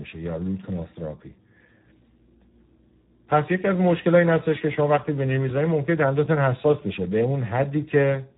میشه یا روت کانال تراپی پس یکی از مشکل این هستش که شما وقتی ونیر میزنید ممکن دندانتون حساس بشه به اون حدی که